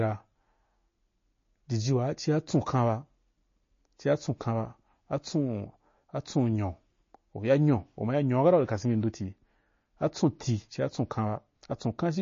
ra, jiji waa cia tson khan ba, cia tson khan ba a tson’u a tson’u nyo. U ya nyo u ma ya nyo kata u ri kasen bi ndo ti atson til ciia tson khan ba atson khan cii